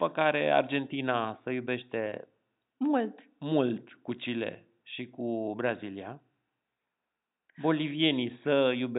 care Argentina să iubește mult, mult cu Chile și cu Brazilia. Bolivienii să